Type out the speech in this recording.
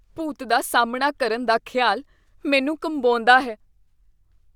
ਭੂਤ ਦਾ ਸਾਹਮਣਾ ਕਰਨ ਦਾ ਖਿਆਲ ਮੈਨੂੰ ਕੰਬਾਉਂਦਾ ਹੈ।